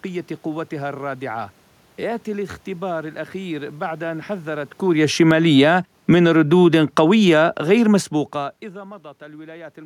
قوتها الرادعة ياتي الاختبار الاخير بعد ان حذرت كوريا الشماليه من ردود قويه غير مسبوقه اذا مضت الولايات